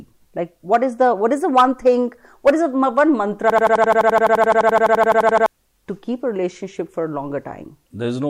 like what is the what is the one thing what is the one mantra to keep a relationship for a longer time? There is no